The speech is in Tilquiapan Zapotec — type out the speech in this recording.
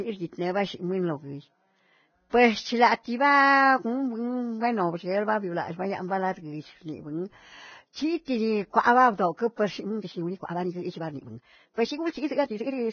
chiryitneꞌ bashibuinlo, pues chlatibaꞌa mgəbumə bueno bxielgba biulallꞌgwiyaa baladguwillch gniꞌi buingə chitidi kwalabdogꞌ pershimingəsh liwikag agani ishbanibuing pues chigolchiszeeꞌe kiserir